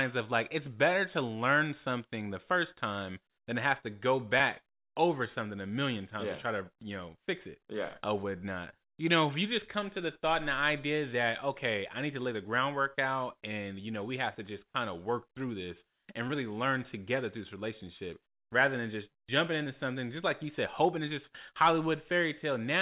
of like, it's better to learn something the first time than to have to go back over something a million times yeah. to try to you know fix it yeah or whatnot you know, if you just come to the thought and the idea that, okay, I need to lay the groundwork out and, you know, we have to just kind of work through this and really learn together through this relationship rather than just jumping into something, just like you said, hoping it's just Hollywood fairy tale. Now